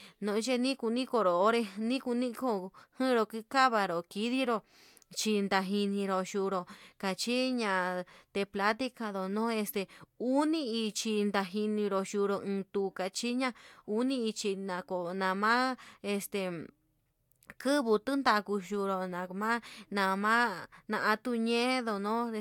ndochini kunro onré, nikuu ni ko'o kundo kikavaró kidinró chin ndajiniro ayunrú kachin ñan te platica ndono este uni ichi ndajiniru nuru untuka chiña'a, uni ichi nako nama este kundavuu yuu nduru nama nama ña'a tuñe ndono